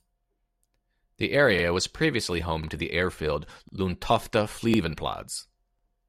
The area was previously home to the airfield Lundtofte Flyveplads.